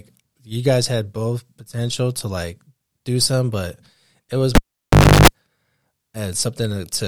you guys had both potential to like do some, but it was and uh, something to, to,